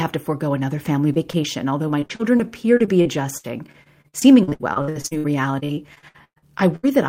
have to forego another family vacation, although my children appear to be adjusting seemingly well to this new reality. I worry that